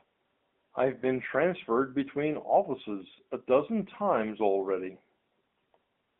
I've been transferred between offices a dozen times already.